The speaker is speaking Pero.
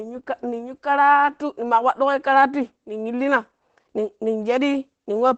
nin yu karaatu, ni maa kpadu kho yu karatui, nin illina nin, nin chjadii nin waa